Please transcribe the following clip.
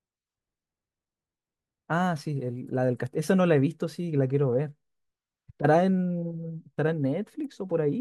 Ah, sí, el- la del castillo. Esa no la he visto, sí, la quiero ver. ¿Estará en, estará en Netflix o por ahí